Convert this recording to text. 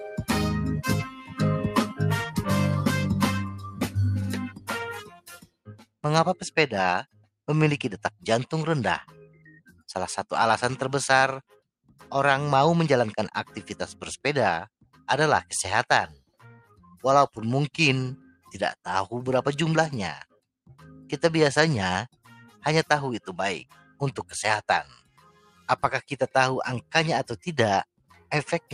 mengapa pesepeda memiliki detak jantung rendah. Salah satu alasan terbesar orang mau menjalankan aktivitas bersepeda adalah kesehatan. Walaupun mungkin tidak tahu berapa jumlahnya, kita biasanya hanya tahu itu baik untuk kesehatan. Apakah kita tahu angkanya atau tidak, efeknya